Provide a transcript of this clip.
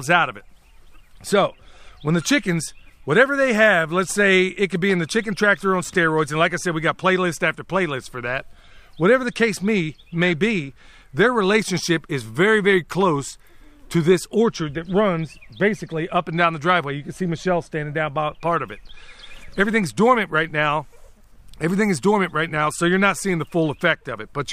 out of it. So when the chickens, whatever they have, let's say it could be in the chicken tractor on steroids, and like I said, we got playlist after playlist for that. Whatever the case me, may be, their relationship is very, very close to this orchard that runs basically up and down the driveway. You can see Michelle standing down about part of it. Everything's dormant right now. Everything is dormant right now, so you're not seeing the full effect of it, but